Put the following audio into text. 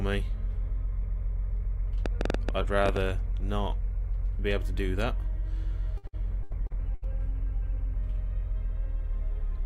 me. I'd rather not be able to do that.